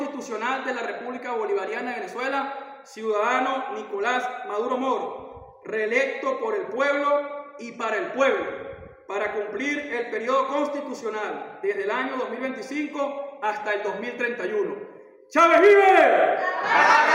constitucional de la República Bolivariana de Venezuela, ciudadano Nicolás Maduro Moro, reelecto por el pueblo y para el pueblo para cumplir el periodo constitucional desde el año 2025 hasta el 2031. ¡Chávez vive! ¡Chávez